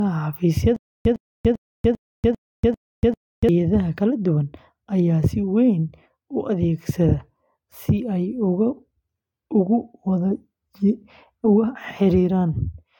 xafiisyada, hay’adaha kala duwan ayaa si weyn u adeegsada si ay ugu wada xiriiraan,